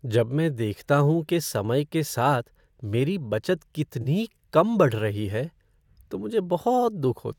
जब मैं देखता हूँ कि समय के साथ मेरी बचत कितनी कम बढ़ रही है तो मुझे बहुत दुख